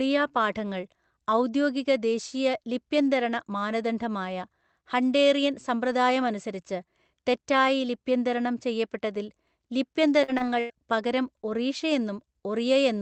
ഒഡിയ പാഠങ്ങൾ ഔദ്യോഗിക ദേശീയ ലിപ്യന്തരണ മാനദണ്ഡമായ ഹണ്ടേറിയൻ സമ്പ്രദായമനുസരിച്ച് തെറ്റായി ലിപ്യന്തരണം ചെയ്യപ്പെട്ടതിൽ ലിപ്യന്തരണങ്ങള്‍ പകരം ഒറീഷയെന്നും ഒറിയയെന്നും